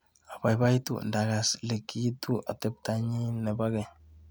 Abaibaitu ndakas likiu ateptonyi nebo keny.